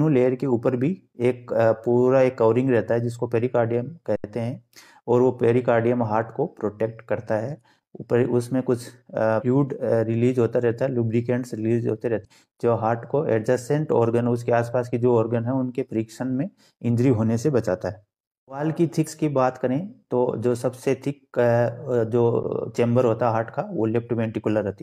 layer के ऊपर भी एक पूरा एक कवरिंग रहता है जिसको पेरिकार्डियम कहते हैं और वो पेरिकार्डियम हार्ट को प्रोटेक्ट करता है ऊपर उसमें कुछ फ्लूड रिलीज होता रहता है लुब्रिकेंट्स रिलीज होते रहते जो हार्ट को एडजस्टेंट ऑर्गन उसके आसपास के जो ऑर्गन है उनके परीक्षण में इंजरी होने से बचाता है वाल की की बात करें तो जो सबसे थिक जो चैम्बर होता है हार्ट का वो लेफ्ट वेंटिकुलर रहती